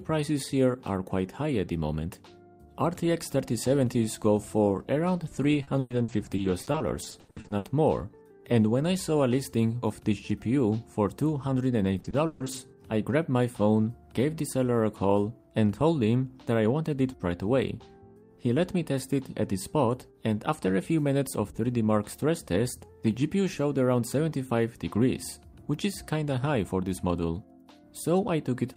prices here are quite high at the moment, RTX 3070s go for around 350 US dollars, if not more. And when I saw a listing of this GPU for $280, I grabbed my phone, gave the seller a call, and told him that I wanted it right away. He let me test it at his spot, and after a few minutes of 3DMark stress test, the GPU showed around 75 degrees, which is kinda high for this model. So I took it